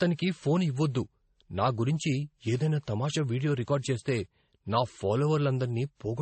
అతనికి ఫోన్ ఇవ్వొద్దు. నా గురించి ఏదైనా తమాషా వీడియో రికార్డ్ చేస్తే, నా ఫాలోవర్లందరినీ